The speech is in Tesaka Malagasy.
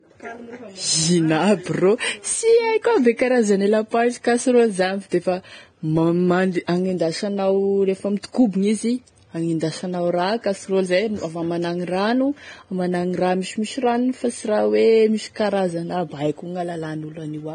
Ino aby rô, sy aiko aby e karazany e lapoaly izy ame casserole zany defa ma agnedasany lefa mitokobogny izy agnendasanao raha kaseraoly zay, azo hamanagny rano, hamagnany raha misimisy ranony, fa sy raha hoe misy karazany aby aia koa gn'alalan'olo aby an'io